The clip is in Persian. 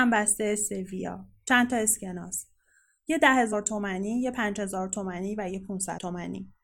بسته سویا چند تا اسکناس یه ده هزار تومنی یه پنج هزار تومنی و یه 500 تومنی